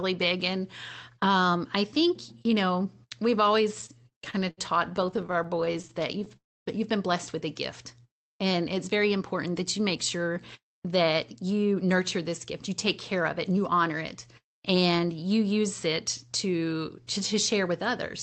really big. And um, I think, you know, we've always kind of taught both of our boys that you've you've been blessed with a gift. And it's very important that you make sure that you nurture this gift, you take care of it, and you honor it and you use it to, to, to share with others.